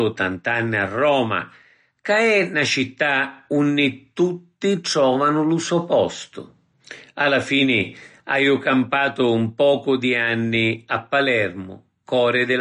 tant’anni a Roma ca è na città unni tutti trovanu lu so postu. A la fini aju campatu ‘n pocu di anni a Palermo, cori di